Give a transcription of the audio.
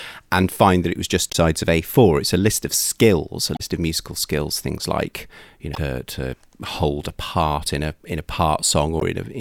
and find that it was just sides of A4. It's a list of skills, a list of musical skills, things like you know to to hold a part in a in a part song or in a in